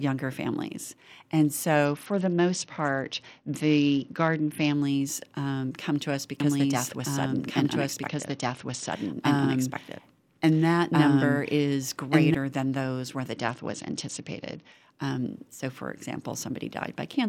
younger families. And so, for the most part, the garden families um, come to us because the death was sudden and unexpected. Um, and that number is greater than those where the death was anticipated. Um, so, for example, somebody died by